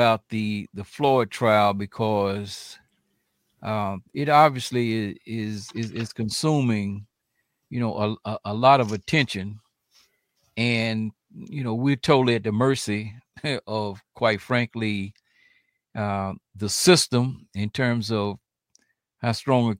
about the the Floyd trial because um, it obviously is is is consuming, you know, a, a lot of attention, and you know we're totally at the mercy of, quite frankly, uh, the system in terms of how strong a